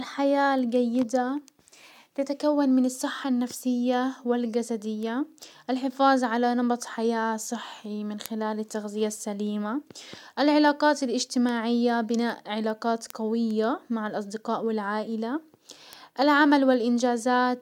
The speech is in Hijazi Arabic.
الحياة الجيدة تتكون من الصحة النفسية والجسدية. الحفاز على نمط حياة صحي من خلال التغزية السليمة، العلاقات الاجتماعية بناء علاقات قوية مع الاصدقاء والعائلة، العمل والانجازات